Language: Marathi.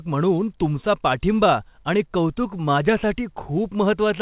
म्हणून तुमचा पाठिंबा आणि कौतुक माझ्यासाठी खूप महत्त्वाचं